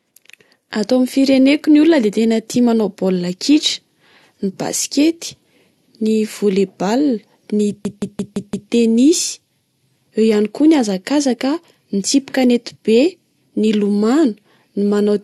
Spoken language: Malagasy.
Ato amin'ny fireneko ny olona dia tena tia manao baolina kitra, ny basikety, ny volley ball, ny tennis, eo ihany koa ny hazakazaka, ny tsipy kanety be, ny lomano, ny manao